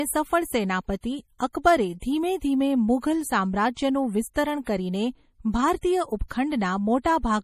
સફળ સેનાપતિ, અકબરે ધીમે ધીમે મુઘલ સામ્રાજ્યનું વિસ્તરણ કરીને ભારતીય ઉપખંડના મોટા